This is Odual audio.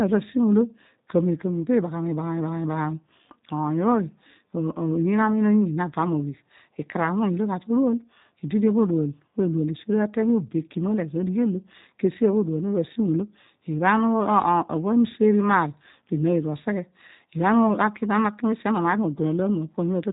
nasi molo kamem kamem pi ibaghami ibaghami, ibaghami, oony ooy oyiin amiin oyiin pe nava moghigh, okaarabh oru olo gha to dua, i didi bho, odual odual obesi olo aruruan ilo, kedio odual naru asi molo ibha, ana useeri maar pinon arooy oru oseghe ibha ana naki meesi ana mario mogona aloo onuma onon ooy ta